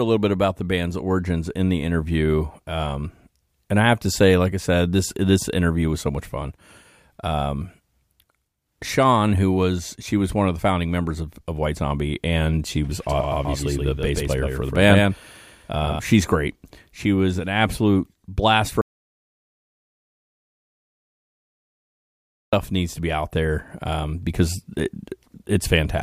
a little bit about the band's origins in the interview. Um, and I have to say, like I said, this this interview was so much fun. Um, Sean, who was she was one of the founding members of, of White Zombie, and she was obviously the bass player for the band. Uh, she's great. She was an absolute blast for stuff needs to be out there um, because it, it's fantastic.